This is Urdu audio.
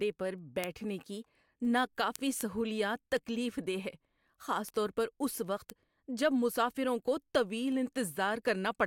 پر بیٹھنے کی ناکافی سہولیات تکلیف دہ ہے، خاص طور پر اس وقت جب مسافروں کو طویل انتظار کرنا